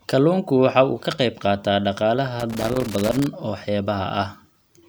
Kalluunku waxa uu qayb ka qaataa dhaqaalaha dalal badan oo xeebaha ah.